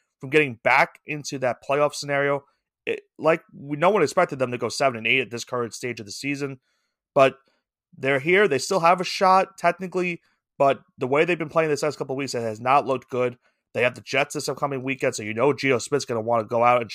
from getting back into that playoff scenario. It, like we, no one expected them to go seven and eight at this current stage of the season, but they're here. They still have a shot technically, but the way they've been playing this last couple weeks, it has not looked good. They have the Jets this upcoming weekend, so you know Geno Smith's going to want to go out and